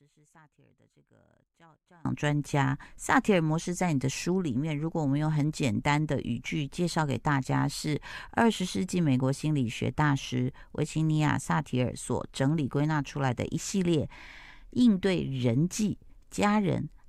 是萨提尔的这个教教养专家。萨提尔模式在你的书里面，如果我们用很简单的语句介绍给大家，是二十世纪美国心理学大师维吉尼亚·萨提尔所整理归纳出来的一系列应对人际、家人、